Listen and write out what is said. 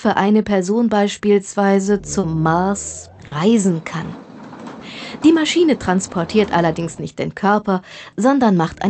eine Person beispielsweise zum Mars reisen kann. Die Maschine transportiert allerdings nicht den Körper, sondern macht